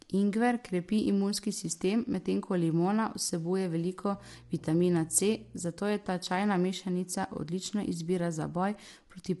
Ingver krepi imunski sistem, medtem ko limona vsebuje veliko vitamina C, zato je ta čajna mešanica odlična izbira za boj proti